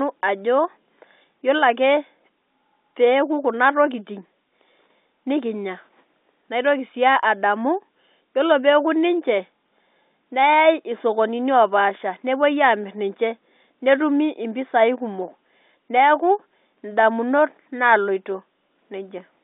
ajo yiolo ake pee eoku kuna tokitin nikinya naitoki sii adamu yiolo pee eoku ninche neyai isokonini oopaasha nepuoi aamirr ninche netumi mpisaai kumok neeku ndamunot naaloito neija.